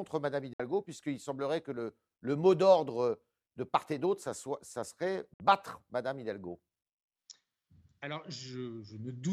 contre Madame Hidalgo, puisqu'il semblerait que le, mot d'ordre de part et d'autre, ça, ça serait battre Madame Hidalgo. Alors, je, ne doute